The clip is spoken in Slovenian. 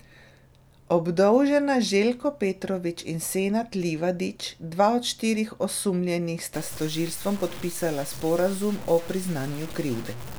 Obdolžena Željko Petrović in Senad Livadić, dva od štirih osumljenih, sta s tožilstvom podpisala sporazum o priznanju krivde.